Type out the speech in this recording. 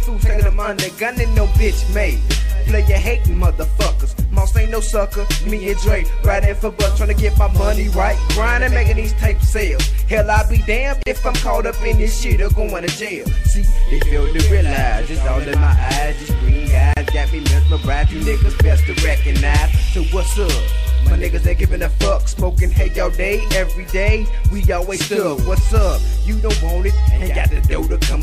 fools, taking them under. Gunning no bitch mate. Play your hating motherfuckers. Moss ain't no sucker. Me and Dre, riding for bucks, trying to get my money right. Grinding, making these tape sales. Hell, I be damned if I'm caught up in this shit or going to jail see. They fail to realize just all in my eyes. These green eyes got me mesmerized. You niggas best to recognize. So what's up? My niggas ain't giving a fuck. Smoking hay all day, every day. We always stuck. What's up? You don't want it. Ain't got the dough to come